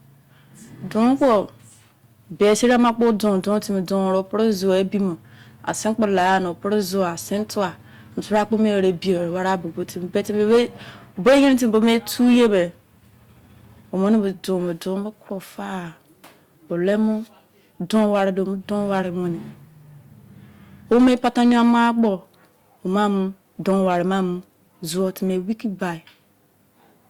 don kpo, be seriama kpo don don time, opere zuwor ebimo. asen kpo lagha ni opere zuwor asen tuwa mese bra kpo mie were ebi were ware bo bo timi me. beti bo me too ye be, omene bo don me, don me kuro fa, o le mu don ware do mu don wave wene. o me pa-tani-ama kpo, o ma mu don ware ma'mu zuwor timi wiki bai